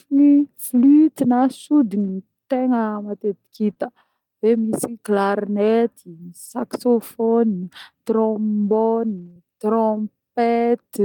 sofigny: flutte na sodigna tegna matetiky hita, eo misy klarinety, misy saksofone, trombone, trompette.